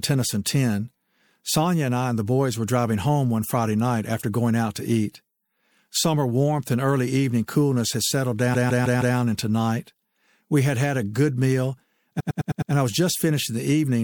Tennyson 10, Sonia and I and the boys were driving home one Friday night after going out to eat. Summer warmth and early evening coolness had settled down into night. We had had a good meal, and I was just finishing the evening